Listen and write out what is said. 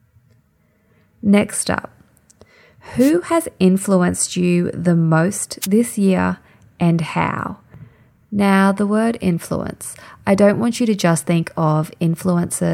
Next up, who has influenced you the most this year and how? Now, the word influence, I don't want you to just think of influencers